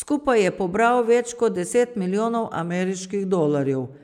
Skupaj je pobral več kot deset milijonov ameriških dolarjev.